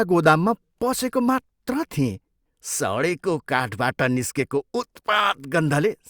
गोदाममा पसेको मात्र थिएँ, सडेको काठबाट निस्केको उत्पात गन्धले